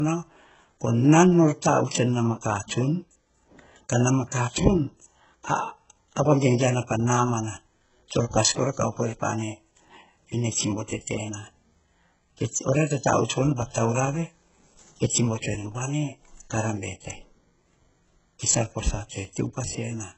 ko nan nor tavuts en nama katsun, kanama katsun a-avana vagegeana pah namana tsoer kas kora kah opoer pane, ine tsibo tete na. Oria toh tavuts von pah tauravi ke tsibo tsoene, buane kara bete. Ke salposa tsoene tso pa sena,